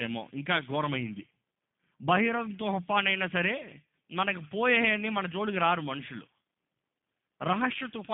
ఉన్నారేమో ఇంకా ఘోరమైంది బహిరంగ తుఫాన్ అయినా సరే మనకు పోయేయని మన జోలికి రారు మనుషులు రహస్య తుఫాన్